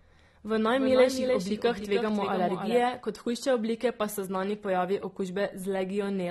V najmilejših oblikah tvegamo alergije, kot hujše oblike pa so znani pojavi okužbe z legionelo.